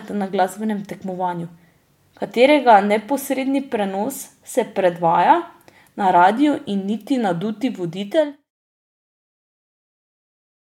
na glasbenem tekmovanju, katerega neposredni prenos se predvaja na radiu, in niti naduti voditelj se ne zaveda, da sta to edina